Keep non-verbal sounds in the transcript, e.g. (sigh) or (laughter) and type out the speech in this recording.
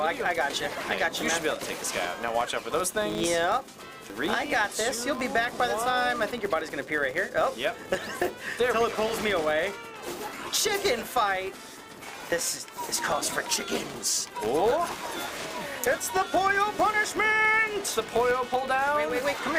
I, I, got you. Okay, I got you. You man. should be able to take this guy out. Now watch out for those things. Yep. Three. I got this. you You'll be back by the time. I think your body's gonna appear right here. Oh. Yep. Until (laughs) it pulls me away. Chicken fight. This is this calls for chickens. Oh. It's the Pollo punishment. The Pollo pull down. Wait, wait, wait. Come here,